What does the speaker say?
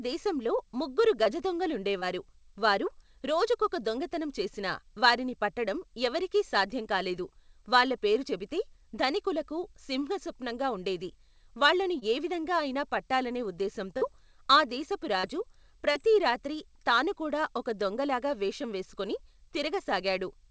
దేశంలో, ముగ్గురు గజదొంగలుండే వారు, వారు, రోజుకొక దొంగతనం చేసినా, వారిని పట్టడం, ఎవరికీ సాధ్యం కాలేదు, వాళ్ళ పేరు చెబితే, ధనికులకు, సింహస్వప్నంగా ఉండేది, వాళ్లను ఏవిధంగా ఐనా పట్టాలనే ఉద్దేశంతో, ఆ దేశపు రాజు, ప్రతి రాత్రి, తానుకూడా ఒక దొంగలాగ వేషం వేసుకుని, తిరగసాగాడు.